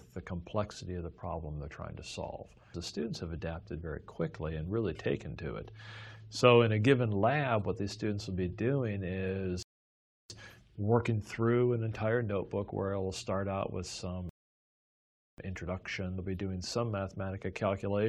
the complexity of the problem they're trying to solve. The students have adapted very quickly and really taken to it. So in a given lab, what these students will be doing is working through an entire notebook where I will start out with some introduction. They'll be doing some Mathematica calculations,